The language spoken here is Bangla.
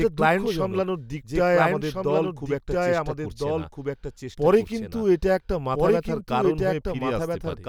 এটা দুঃখজনক যে ক্লায়েন্ট সামলানোর দিকটায় আমাদের দল খুব একটা চেষ্টা করছে না, পরে কিন্তু এটা একটা মাথা ব্যাথার